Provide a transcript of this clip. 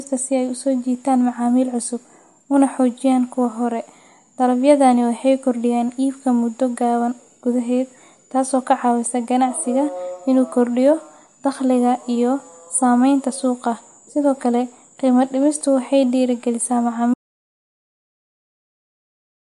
si ay u soo jiitaan macaamiil cusub una xoojiyaan kuwa hore. Dalabyadani waxay kordhiyaan iibka muddo gaaban gudaheed, taasoo ka caawisa ganacsiga inuu kordhiyo dakhliga iyo saamaynta suuqa. Sidoo kale, qiimo dhimistu waxay dhiirrigelisaa macaamiisha